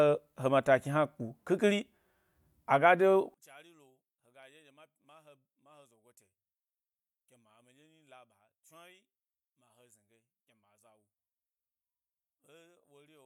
he mataki hna ku қhikhiti agade chari lo hega dye dye ma mahe, mahe zogo te, ke ma mi dye nyi la ɓa-chnuawyi ma he zni ge, ke ma za wu è wori’o